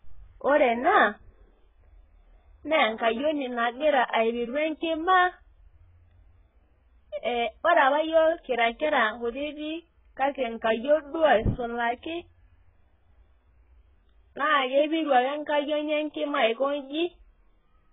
ore ena naaenkayioni nagira aipiru enkima .ee ore apa yiok kira inkera kutitik kake nkayiok duoo aisulaki naa keipiru ake enkayioni enkima aikonji